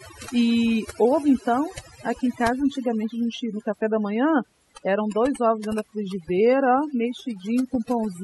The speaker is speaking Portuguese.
E ovo, então, aqui em casa, antigamente, a gente, no café da manhã. Eram dois ovos dentro da frigideira, ó, mexidinho com pãozinho.